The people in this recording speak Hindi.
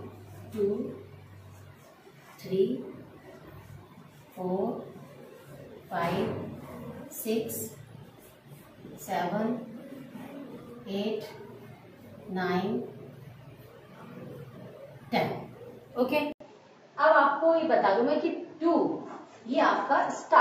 to three four five six seven eight nine ten okay अब आपको ये बता दू मैं कि टू ये आपका